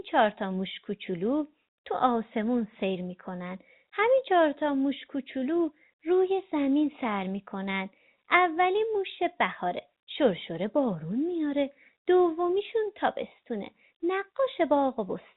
چهارتا موش کوچولو تو آسمون سیر میکنن همین چهارتا موش کوچولو روی زمین سر میکنن اولی موش بهاره شرشره بارون میاره دومیشون تابستونه نقاش باغ و بستانه